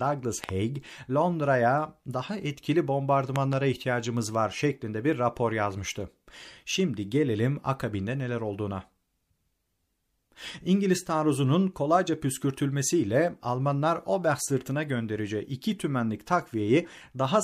Douglas Haig, Londra'ya daha etkili bombardımanlara ihtiyacımız var şeklinde bir rapor yazmıştı. Şimdi gelelim akabinde neler olduğuna. İngiliz taarruzunun kolayca püskürtülmesiyle Almanlar Ober sırtına göndereceği iki tümenlik takviyeyi daha